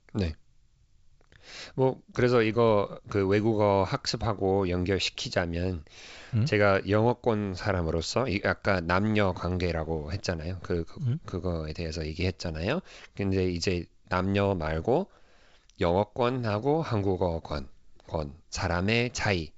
네. 뭐 그래서 이거 그 외국어 학습하고 연결시키자면 음? 제가 영어권 사람으로서 이 아까 남녀 관계라고 했잖아요. 그, 그 음? 그거에 대해서 얘기했잖아요. 근데 이제 남녀 말고 영어권하고 한국어권 권 사람의 차이를